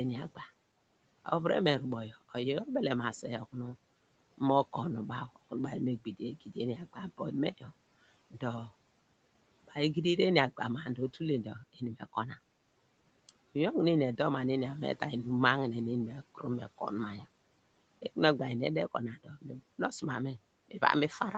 eni agba, ovire ane ruboye oyi obelem se okunu mor kun nu baw okune baw me gidi eni agba yaw, me dor baw egidite eni agba ma dor otule eni me kona, inwin okunu eni edor ma nu eni me ta inum magne neni eni ekuru me kun ma yor, ekure ogba gine eni ede kuna dor me bone osama me